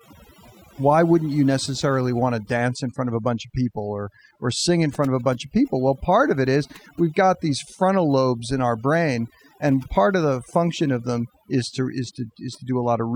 why wouldn't you necessarily want to dance in front of a bunch of people or or sing in front of a bunch of people? Well, part of it is we've got these frontal lobes in our brain, and part of the function of them is to is to is to do a lot of